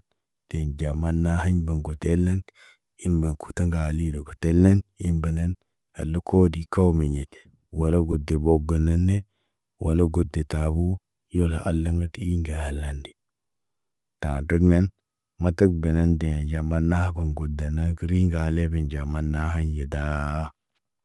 de ɟama na haɲ bən goto len. In mɔk kuta ŋgaalirə goto len, in banan, hali koodi ko meɲet, wala got deb wab gana ne, wola got de tabuu. Yola alaŋg nə ti i ŋga halande. Taa dot men, matak bene dee ɟama naha ko woŋg gut danaakəri təri ŋgalebe nɟamane naa haɲe daa.